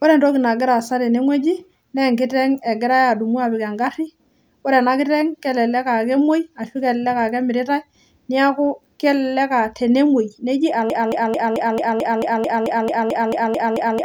Ore entoki nagira aasa teneng'ueji naa enkiteng egirae adumu apik engarri ore ena kiteng kelelek aa kemuoi ashu kelelek aa kemiritae niaku kelelek uh tenemuoi neji alang apuo